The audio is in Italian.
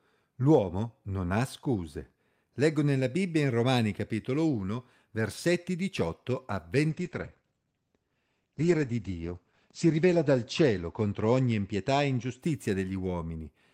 L'uomo non ha scuse. Leggo nella Bibbia in Romani capitolo 1, versetti 18 a 23. L'ira di Dio si rivela dal cielo contro ogni impietà e ingiustizia degli uomini,